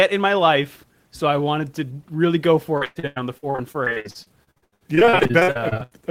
in my life, so I wanted to really go for it today on the foreign phrase. Yeah, that I is, bet. Uh, I